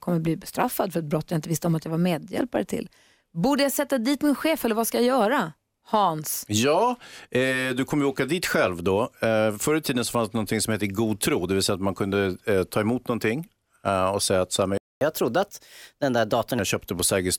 kommer bli bestraffad för ett brott jag inte visste om att jag var medhjälpare till. Borde jag sätta dit min chef eller vad ska jag göra? Hans. Ja, eh, du kommer ju åka dit själv då. Eh, förr i tiden så fanns det någonting som hette god tro, det vill säga att man kunde eh, ta emot någonting Eh, och säga att så här, men jag trodde att den där datorn jag köpte på Sergels